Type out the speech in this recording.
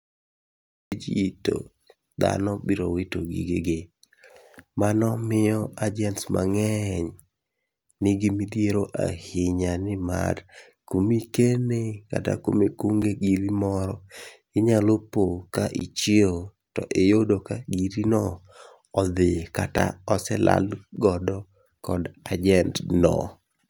gigeji to dhano biro wito gigegi. Mano miyo ajent mang'eny nigi midhiero ahinya nimar kumikene kata kumikunge giri moro, inyalo po ka ichiew, to iyudo ka girino odhi kata ose lal godo kod ajent no.